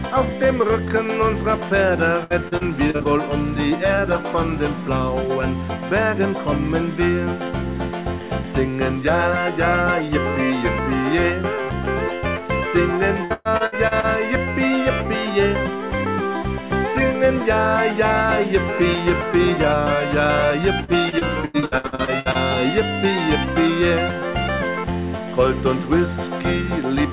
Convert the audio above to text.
Auf dem Rücken unserer Pferde reiten wir wohl um die Erde. Von den blauen Bergen kommen wir, singen ja, ja, yippie, yippie, yeah. Singen ja, ja, yippie, yippie, yeah. Singen ja, ja, yippie, yippie, ja, ja, yippie, yippie, ja, ja, yippie, yippie, yeah. Colt und Whisky liebt